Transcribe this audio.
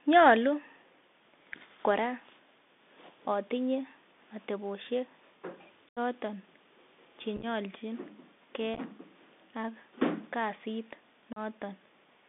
nyalu koraa atinye ateboshek choton chenyalchin ak kasit noton